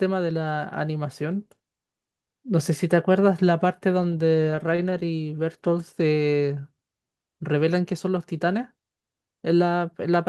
tema de la animación. No sé si te acuerdas la parte donde Reiner y Bertolt se revelan que son los titanes en la, en la